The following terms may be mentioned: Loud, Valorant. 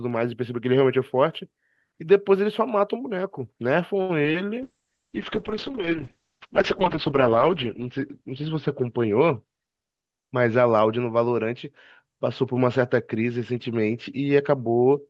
tudo mais, e perceber que ele realmente é forte. E depois eles só matam o boneco, nerfam ele e fica por isso mesmo. Mas você conta sobre a Loud, não sei, não sei se você acompanhou, mas a Loud no Valorant passou por uma certa crise recentemente e acabou,